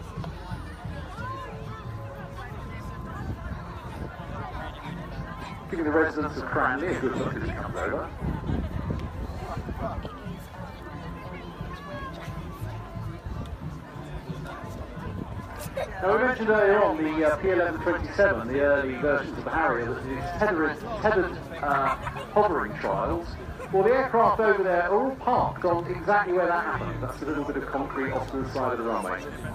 Giving the residents of Cranleigh a good look as he comes over. Now we mentioned earlier on the uh, P1127, the early versions of the Harrier that tethered, tethered uh, hovering trials. Well, the aircraft over there are all parked on exactly where that happened. That's a little bit of concrete off to the side of the runway.